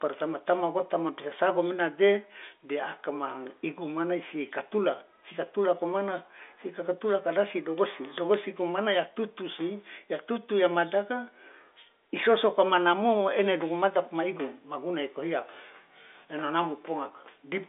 pertama tama gota ma bi sasago mena ya de de aka ma igu mana isi katula isi katulako mana isi kakatula kadasi idogosi dogosi ko mana ya tutu si ya tutu ya mada ka iso sosoka ma namo ena idogumaja ka ma igu ma guna eko hiya ena namo ponga dipaka